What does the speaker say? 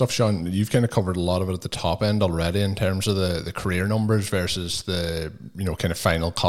stuff, Sean, you've kind of covered a lot of it at the top end already in terms of the, the career numbers versus the, you know, kind of final